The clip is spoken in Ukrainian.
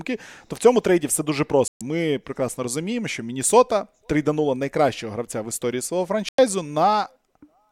думки, то в цьому трейді все дуже просто. Ми прекрасно розуміємо, що Мінісота трейданула найкращого гравця в історії свого франчайзу на